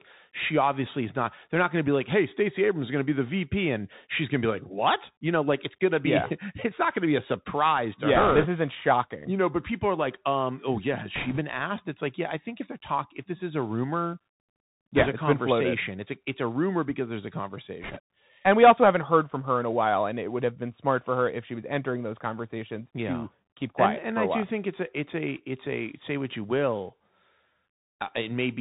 she obviously is not. They're not going to be like, hey, Stacey Abrams is going to be the VP, and she's going to be like, what? You know, like it's going to be, yeah. it's not going to be a surprise to yeah, her. This isn't shocking, you know. But people are like, um, oh yeah, has she been asked? It's like, yeah, I think if they're talk, if this is a rumor there's yeah, a conversation. It's a it's a rumor because there's a conversation. And we also haven't heard from her in a while, and it would have been smart for her if she was entering those conversations yeah. to keep quiet. And, and I do think it's a it's a it's a say what you will. Uh, it may